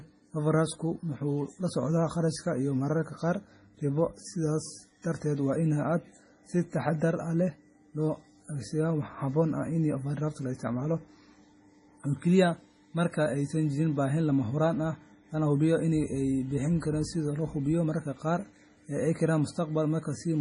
overdraft-ku wuxuu la socdaa kharash iyo mararka qaar ribo, sidaas darteed waa in aan si taxaddar leh loo adeegsadaa. Waxaa habboon in overdraft-ka la isticmaalo oo kaliya marka ay jirto baahi lama huraan ah, lana hubiyo in dib loo bixin karo si aanay dhibaato dhaqaale u keenin mustaqbalka. Marka si